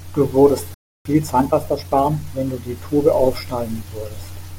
Du würdest viel Zahnpasta sparen, wenn du die Tube aufschneiden würdest.